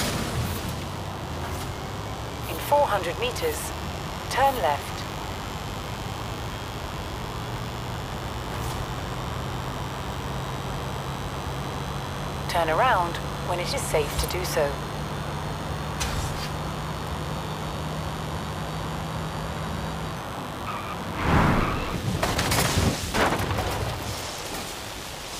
In 400 meters, turn left. turn around when it is safe to do so.